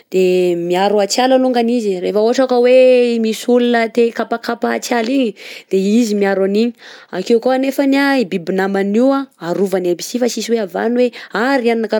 de miaro atiala alongany izy rehefa ohatra ka hoe misy olo te hikapakapa atiala igny de izy miaro an'igny, akeo koà nefany a biby naman'io an arovany aby sy fa tsisy hoe havahan'ny hoe a i rianina